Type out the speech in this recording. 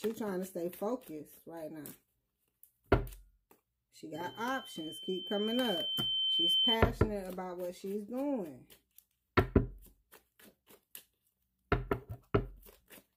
She trying to stay focused right now. She got options. Keep coming up. She's passionate about what she's doing.